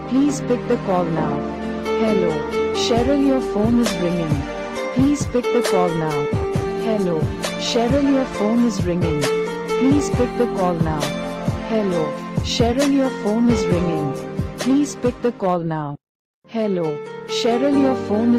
Please pick the call now. Hello. Sheryl, your phone is ringing. Please pick the call now. Hello. Sheryl, your phone is ringing. Please pick the call now. Hello. Sheryl, your phone is ringing. Please pick the call now. Hello. Sheryl your phone